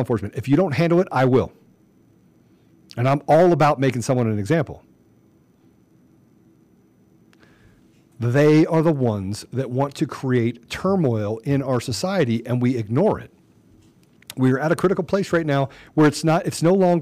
enforcement, if you don't handle it, I will. And I'm all about making someone an example. They are the ones that want to create turmoil in our society and we ignore it. We are at a critical place right now where it's not it's no longer